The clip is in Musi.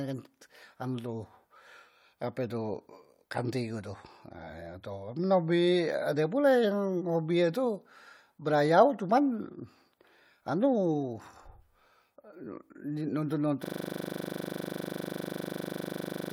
ngan tu ha ape tu kanti ku tu, ha tu men obi ade pule yang hobi e tu balayau cuman anu non nontot eh